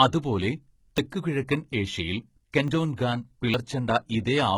അതുപോലെ തെക്കുകിഴക്കൻ ഏഷ്യയിൽ, കെൻ്റോൻഗാൻ പിളർച്ചെണ്ട ഇതേ